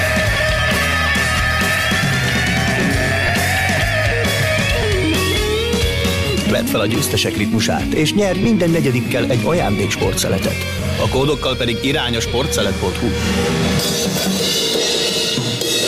Vedd fel a győztesek ritmusát, és nyerd minden negyedikkel egy ajándék sportszeletet. A kódokkal pedig irányos sportszelet.hu.